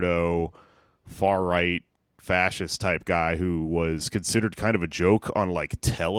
weirdo, far right, fascist type guy who was considered kind of a joke on like